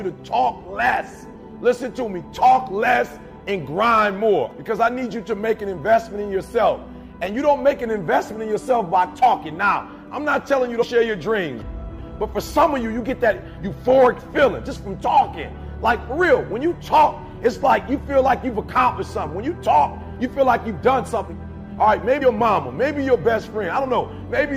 to talk less. Listen to me. Talk less and grind more because I need you to make an investment in yourself. And you don't make an investment in yourself by talking. Now, I'm not telling you don't share your dreams, but for some of you, you get that euphoric feeling just from talking. Like, for real, when you talk, it's like you feel like you've accomplished something. When you talk, you feel like you've done something. All right, maybe your mama, maybe your best friend, I don't know. Maybe